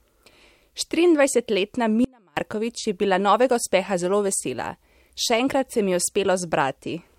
Štiriindvajsetletna Mina Markovič je bila novega uspeha zelo vesela: 'Še enkrat se mi je uspelo zbrati.